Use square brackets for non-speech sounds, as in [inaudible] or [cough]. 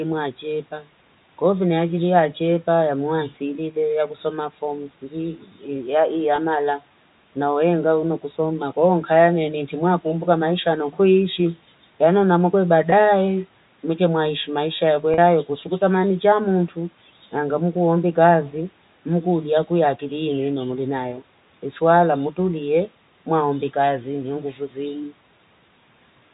chilimwaachepa kovinachilia achepa ya mwansilile ya kusoma fomu silii iiyamala naowenga [noise] na kusoma no nkaya ninjitinakumbuka maisha nokwiishi [noise] yani nama kwe bdaee niche mwaishi maisha ya kwe yako si kutamani cha mutu anganikuombi kazi nkuyaki yakiliamo nimungi nayo ni swala la mtulie mwaombi kazi niungu tusimu. [noise]